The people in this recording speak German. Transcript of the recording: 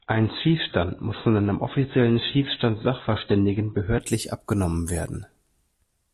Ein Schießstand muss von einem offiziellen Schießstand-Sachverständigen behördlich abgenommen werden.